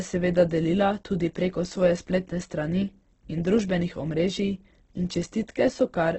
seveda delila tudi preko svoje spletne strani in družbenih omrežij in čestitke so kar